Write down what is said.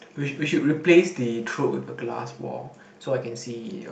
we should we should replace the throat with the glass wall so I can see